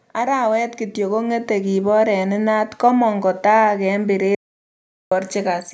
Arawet kityo kongete kibor eng inaat kamong kotaak eng biret che kasir